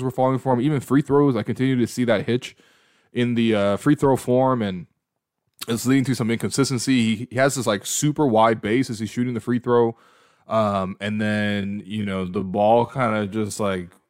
were falling for him. Even free throws, I continue to see that hitch in the uh, free throw form and it's leading to some inconsistency. He, he has this like super wide base as he's shooting the free throw. Um, and then, you know, the ball kind of just like